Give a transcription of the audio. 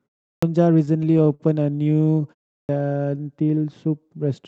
Tonja recently opened a new Lentil Soup restaurant